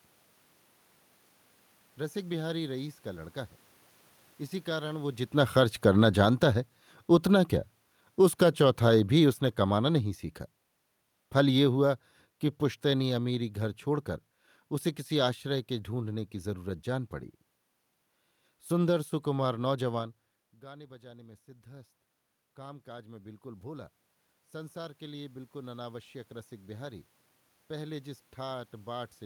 रसिक Bihari rice का लड़का है इसी कारण वो जितना खर्च करना जानता है उतना क्या उसका चौथाई भी उसने कमाना नहीं सीखा फल ये हुआ कि पुश्तैनी अमीरी घर छोड़कर उसे किसी आश्रय के ढूंढने की जरूरत जान पड़ी सुंदर सुकुमार नौजवान गाने बजाने में सिद्धहस्त कामकाज में बिल्कुल भोला संसार के लिए बिल्कुल अनावश्यक रसिक बिहारी पहले जिस ठाट बाट से निकलता